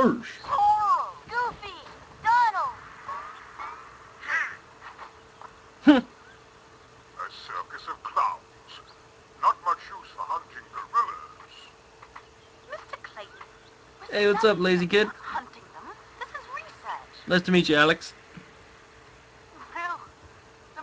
Gosh. Hey, what's up, lazy kid? Nice to meet you, Alex. Well, the